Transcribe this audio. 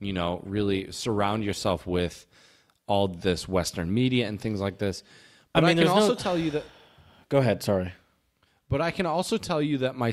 you know, really surround yourself with all this Western media and things like this. But I, mean, I can also no... tell you that. Go ahead. Sorry. But I can also tell you that my